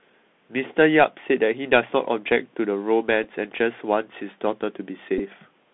mister Yap said that he does not object to the romance and just wants his daughter to be safe